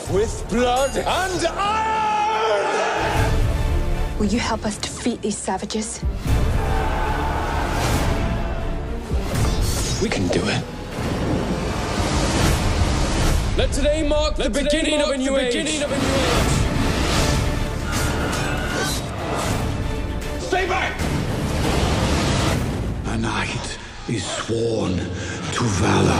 with blood and iron! Will you help us defeat these savages? We can do it. Let today mark the beginning of a new age. Stay back! is sworn to